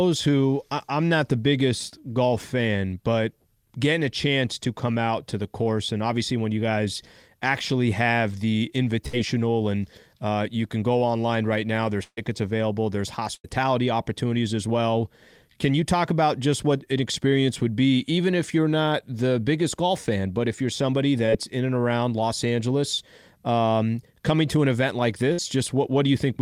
those who I, I'm not the biggest golf fan, but getting a chance to come out to the course, and obviously when you guys actually have the invitational and uh, you can go online right now there's tickets available there's hospitality opportunities as well can you talk about just what an experience would be even if you're not the biggest golf fan but if you're somebody that's in and around los angeles um, coming to an event like this just what, what do you think